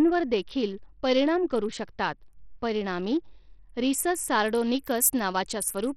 देखील परिणाम करू शकतात परिणामी रिसस सारडोनिकस नावाच्या स्वरूपात